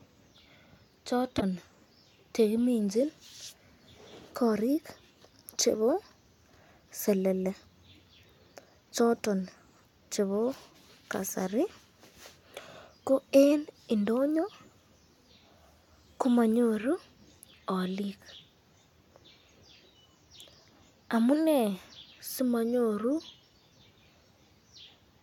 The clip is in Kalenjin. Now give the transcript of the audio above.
choton chkiminchin korik choton chebo selele choton chebo kasari, ko eng indoyo komanyoru alik, amune simanyoru